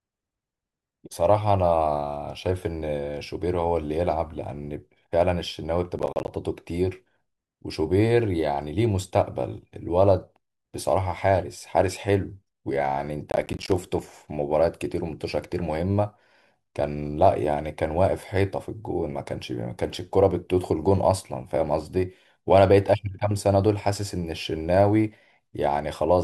بصراحة انا شايف ان شوبير هو اللي يلعب لان فعلا الشناوي بتبقى غلطاته كتير وشوبير يعني ليه مستقبل الولد بصراحة حارس حارس حلو ويعني انت اكيد شفته في مباريات كتير ومنتشرة كتير مهمة كان لا يعني كان واقف حيطة في الجون ما كانش ما كانش الكرة بتدخل جون أصلا فاهم قصدي وأنا بقيت آخر كام سنة دول حاسس إن الشناوي يعني خلاص